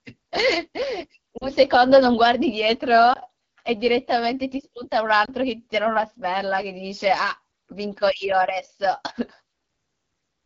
Un secondo non guardi dietro e direttamente ti spunta un altro che ti tira una sberla che dice: Ah, vinco io adesso.